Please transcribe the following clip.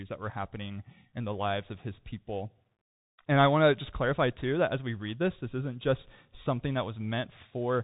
that were happening in the lives of his people. And I want to just clarify too that as we read this, this isn't just something that was meant for